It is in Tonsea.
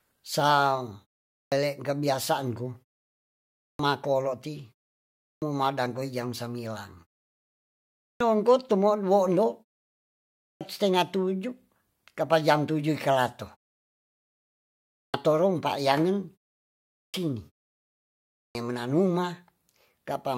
Sang kalele kebiasaan ku sama kolo ti tamu madang koi jam sambilang penon ko tumon wondo akat stenga tuju ka jam tuju i kalato toro mpayangin pasini mena numa kapam